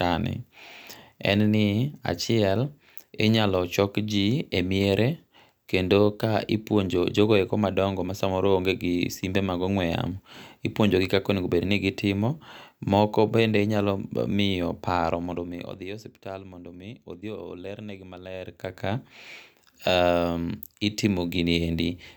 SHA ni en ni achiel i nyalo chok ji e miere kendo ka i puonjo jogo e ko ma dongo ma saa moro onge gi simbe mag ongwe yamo i puonjo gi kaka onego bed ni gi itimo moko bende i nyalo miyo paro mondo o mi odhie suptal mondo o mi odhi o ler ne gi maler kaka itimo gi ni e ndi